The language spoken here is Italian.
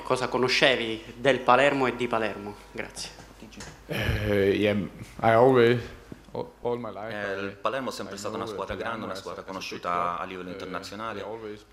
cosa conoscevi del Palermo e di Palermo? Grazie. Uh, yeah, I always eh, il Palermo è sempre stata una squadra grande, una squadra conosciuta a livello eh, internazionale.